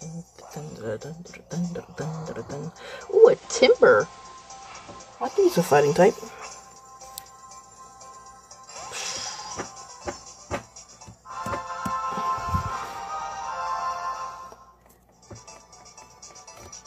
Ooh, a Timburr. I think it's a fighting type.